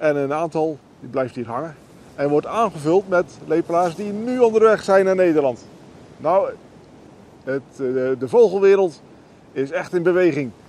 En een aantal die blijft hier hangen en wordt aangevuld met lepelaars die nu onderweg zijn naar Nederland. Nou, het, eh, de, de vogelwereld is echt in beweging